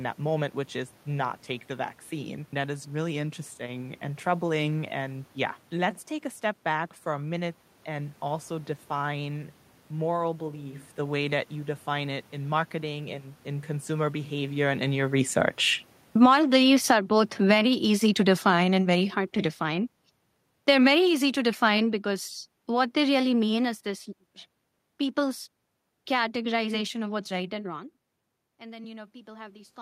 that moment, which is not take the vaccine. That is really interesting and troubling. And yeah, let's take a step back for a minute and also define moral mm-hmm. belief the way that you define it in marketing and in, consumer behavior and in your research? Moral beliefs are both very easy to define and very hard to define. They're very easy to define because what they really mean is this people's categorization of what's right and wrong. And then, you know, people have these